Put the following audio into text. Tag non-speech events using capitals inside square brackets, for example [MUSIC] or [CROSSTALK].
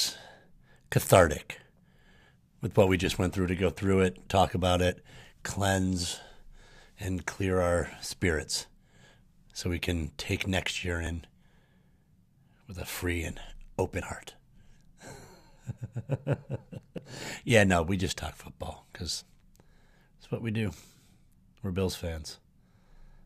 cathartic with what we just went through to go through it, talk about it, cleanse, and clear our spirits so we can take next year in with a free and open heart. [LAUGHS] yeah, no, we just talk football because it's what we do. We're Bills fans